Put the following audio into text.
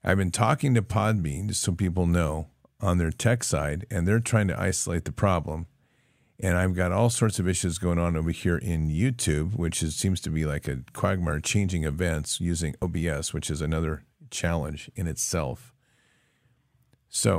I've been talking to Podbean, just so people know, on their tech side, and they're trying to isolate the problem and I've got all sorts of issues going on over here in YouTube, which is, seems to be like a quagmire changing events using OBS, which is another challenge in itself. So